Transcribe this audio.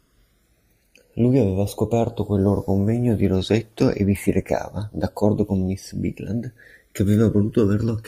Lui aveva scoperto quel loro convegno di Rosetto e vi si recava, d'accordo con miss Bigland, che aveva voluto averlo